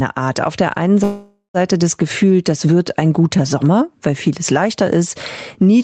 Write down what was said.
Art. Auf der einen Seite das Gefühl, das wird ein guter Sommer, weil vieles leichter ist.